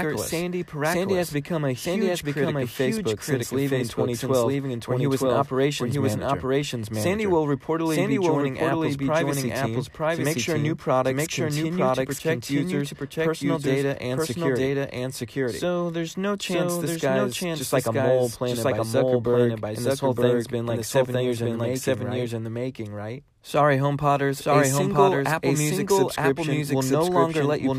Sandy Parakilas. Sandy has become a huge critic of Facebook since leaving in 2012, where he was an operations manager. Sandy will reportedly be joining Apple's privacy team to make sure new products continue to protect users' personal data and security. So there's no chance this guy's just like a mole planted by Zuckerberg and this whole thing's been like seven years in the making, right? Sorry, Home Potters, a single Apple Music subscription will